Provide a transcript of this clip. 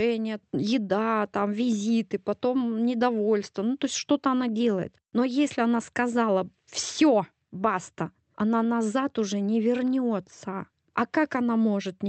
еда, там, визиты, потом недовольство. Ну, то есть что-то она делает. Но если она сказала все, баста, она назад уже не вернется. А как она может не